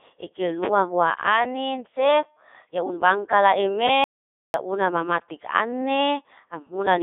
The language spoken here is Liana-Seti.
Ekel nua hua anin sef, ya un bangkalai emee ya una mamatik ane amhuna